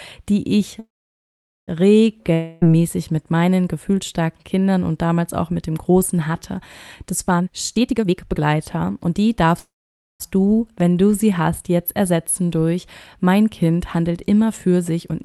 die ich regelmäßig mit meinen gefühlsstarken Kindern und damals auch mit dem Großen hatte. Das waren stetige Wegbegleiter und die darfst du, wenn du sie hast, jetzt ersetzen durch mein Kind handelt immer für sich und